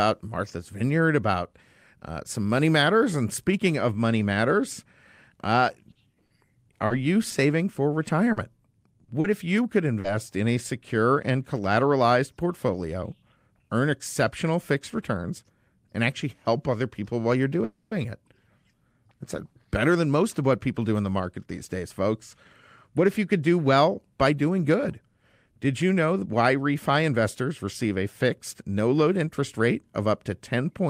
about Martha's Vineyard, about uh, some money matters. And speaking of money matters, uh, are you saving for retirement? What if you could invest in a secure and collateralized portfolio, earn exceptional fixed returns, and actually help other people while you're doing it? That's better than most of what people do in the market these days, folks. What if you could do well by doing good? Did you know Yrefy investors receive a fixed, no load interest rate of up to